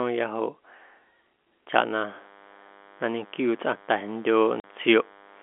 tsjoomya joꞌ chaꞌ na na nñenquiuuꞌ tsꞌaⁿ ta̱jndyooꞌ ntsioꞌ